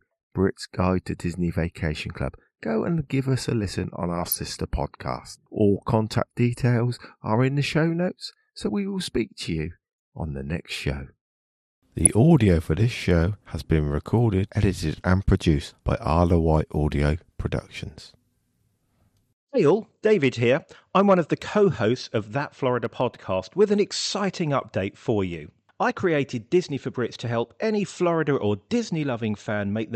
Brit's Guide to Disney Vacation Club go and give us a listen on our sister podcast. All contact details are in the show notes, so we will speak to you on the next show. The audio for this show has been recorded, edited, and produced by Arla White Audio Productions. Hey all, David here. I'm one of the co hosts of That Florida podcast with an exciting update for you. I created Disney for Brits to help any Florida or Disney loving fan make the